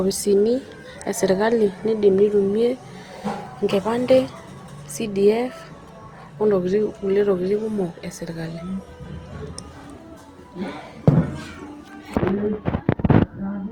nkopisini e sirkali nindim nitumie enkipande, cdf ontokitin kulie tokitin kumok esirkali